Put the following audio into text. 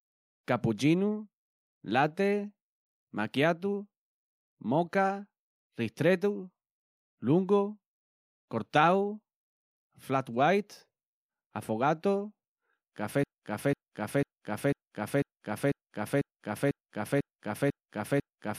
capuchinu, latte, macchiato, mocha, ristretto, lungo, cortau, flat white, affogato, café